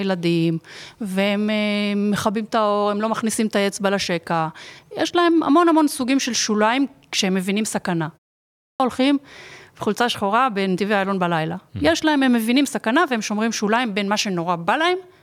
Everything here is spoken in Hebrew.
הילדים, והם אה, מכבים את האור, הם לא מכניסים את האצבע לשקע. יש להם המון המון סוגים של שוליים כשהם מבינים סכנה. הולכים חולצה שחורה בנתיבי איילון בלילה. Mm-hmm. יש להם, הם מבינים סכנה והם שומרים שוליים בין מה שנורא בא להם